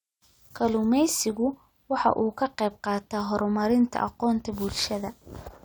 Kalluumaysigu waxa uu ka qayb qaataa horumarinta aqoonta bulshada.